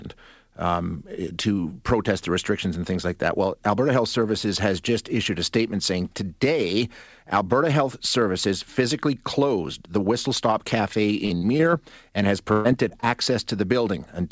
um, to protest the restrictions and things like that. Well, Alberta Health Services has just issued a statement saying today, Alberta Health Services physically closed the Whistle Stop Cafe in Mirror and has prevented access to the building until